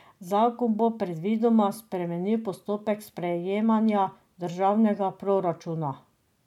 Zakon bo predvidoma spremenil postopek sprejemanja državnega proračuna.